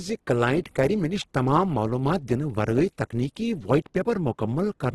زِ کلاینٹ کرِ مےٚ نش تمام معلومات دِنہٕ ورٲے ٹیکنیکی وایٹ پیپر مکمل کرنک